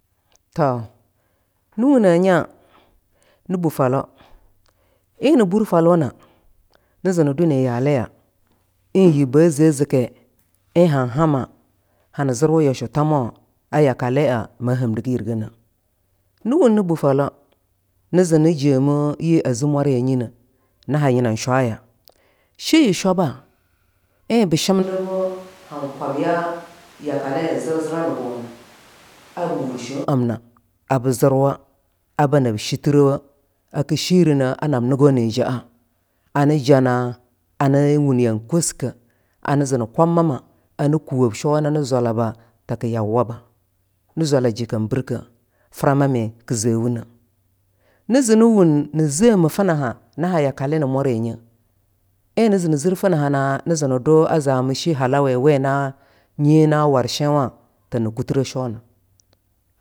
To, nii wunenya nii buh falau eing nii bur falauna nii zii nii due ni yaliya eing yibbe ze zikki eing an hamma hani zirwu yashu thamoh a yakaliama handigi yirgeneah nii wun nii buh falau nii zii nijeme yii a zine mwaryanyine nii ayinan shwaye shai shwaba eing bii shimdibu han kwabya yakale ziribu han kwabya yakale ziri zira yakale naboh abii wur shoeamne abii zirwa a banab shiterewoh akii hirene a banab nigo nijaa ani jana ani wun yan koskeh ani zi nii kwab mamma anii kuwob shwawa nani zwalibo ta kea yauwaba ni zwala je kam birkeh frama mii kizewune nizini wun ni zemi finnaha nii ha yakale na mwaryanye eing nii zini zir finnahena nizini dwa a zamie shehalawe wena nyina war shenwa ta ii kutine seaw na